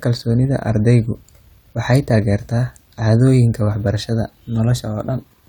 kalsoonida ardaygu waxay taageertaa caadooyinka waxbarashada nolosha oo dhan.